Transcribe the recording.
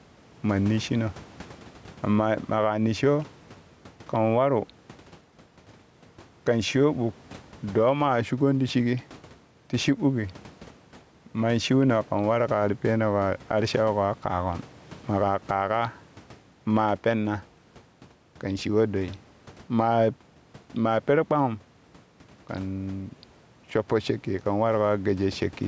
man nisshino mama maƙa nisshp kɛn waru kɛn shiwo ɓuk doo ma wa shugon ti shigi ti shi ɓuki kɛn shiuno ken waru ka ar peniƙo arshau kaa ƙaaƙon maka kaaƙa maa penna kɛn shiwo ɗoi maa maa peru kpangum kɛn shoppo shakki kɛn waru ka gejiyo shakki